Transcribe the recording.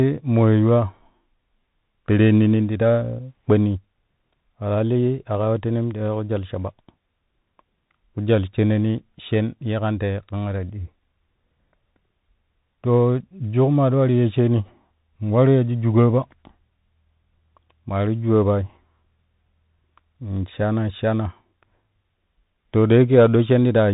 mo ye yuwaa perenin ti ta kpanni a li a ka wotenem ta yooro jwal shaɓa ku jwal sonani shen ye kan tei kangrei to juk ma ti warii ya sheeni in waru yaji juugo yoba maa ti juwo yoba in shana shana to da yake a doo shen ti la aa